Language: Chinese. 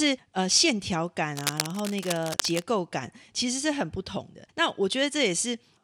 是呃线条感啊，然后那个结构感其实是很不同的。那我觉得这也是。